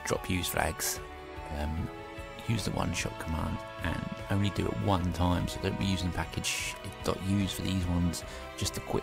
drop use flags. Um, use the one shot command and only do it one time so don't be using package dot use for these ones just a quick